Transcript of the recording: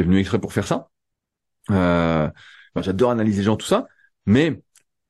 est venu exprès pour faire ça. Euh, ben j'adore analyser les gens, tout ça. Mais